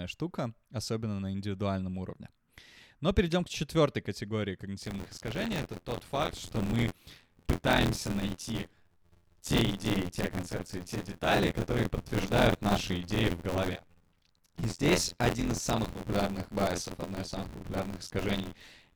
штука, особенно на индивидуальном уровне. Но перейдем к четвертой категории когнитивных искажений. Это тот факт, что мы пытаемся найти те идеи, те концепции, те детали, которые подтверждают наши идеи в голове. И здесь один из самых популярных байсов, одно из самых популярных искажений —